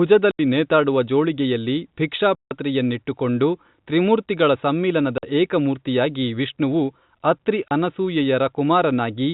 ಭುಜದಲ್ಲಿ ನೇತಾಡುವ ಜೋಳಿಗೆಯಲ್ಲಿ ಭಿಕ್ಷಾಪಾತ್ರೆಯ ನಿಟ್ಟುಕೊಂಡು ತ್ರಿಮೂರ್ತಿಗಳ ಸಮ್ಮಿಲನದ ಏಕ ಮೂರ್ತಿಯಾಗಿ ವಿಷ್ಣುವು ಅತ್ರಿ ಅನಸೂಯೆಯರ ಕುಮಾರನಾಗಿ